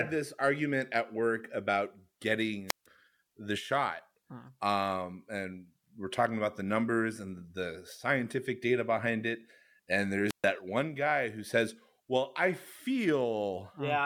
yeah. this argument at work about getting the shot. Hmm. Um, and we're talking about the numbers and the scientific data behind it. And there's that one guy who says, Well, I feel. Yeah.